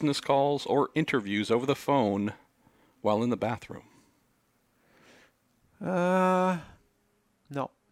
business calls or interviews over the phone while in the bathroom? Uh, no.